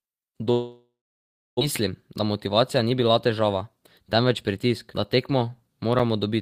'Mislim, da motivacija ni bila težava, temveč pritisk, da tekmo moramo